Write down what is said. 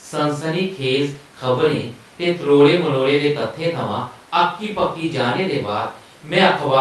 सनसनीखेज खबरें ते त्रोड़े-मरोड़े दे तत्थें थमां अक्की-पक्की जाने बाद में अखबार